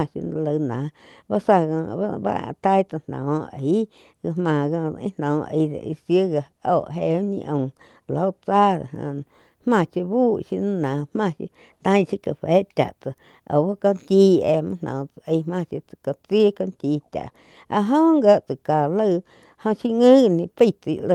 shiu laig náh záh joh báh taig chá noh aíh jáh máh íh noh aig do áig zí já óh éh úh ñi aum lóh cáh do joh náh máh shiu bíh shoi ni náh tain shiu café cháh tsáh aú có chi éh nóh chá aig máh tsa chíu có chi chá. Áh jog gíes tsáh cá laig jóh shiu ngi jih paig tsaí